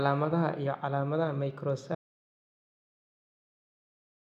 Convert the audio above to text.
calaamadaha iyo calaamadaha Microsomia